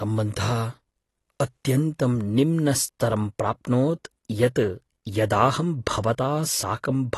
सम्बन्धः अत्यन्तं निम्नस्तरं प्राप्नोत् यत् यदाहं भवता साकं